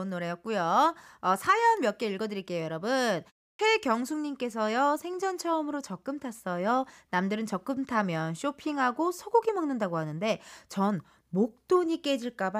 노래였고요. 어, 사연 몇 개 읽어드릴게요, 여러분. 최경숙님께서요 생전 처음으로 적금 탔어요. 남들은 적금 타면 쇼핑하고 소고기 먹는다고 하는데 전 목돈이 깨질까봐